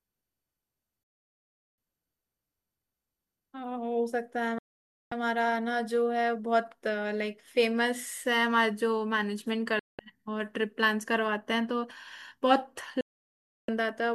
हाँ, हो सकता है हमारा ना जो है बहुत लाइक फेमस है हमारा जो मैनेजमेंट करते हैं और ट्रिप प्लान्स करवाते हैं तो बहुत पसंद आता है